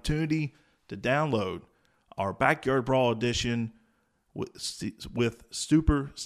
opportunity to download our Backyard Brawl edition with, with Super